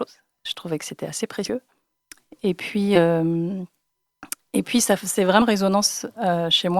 chose. Je trouvais que c'était assez précieux. Et puis, et puis ça c'est vraiment résonance chez moi